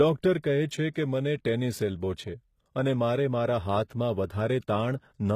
doctor કહે છે કે મને ટેનિસ એલ્બો છે અને મારે મારા હાથમાં વધારે તાણ ન